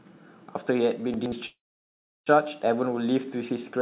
after he had been discharged Evan will live with his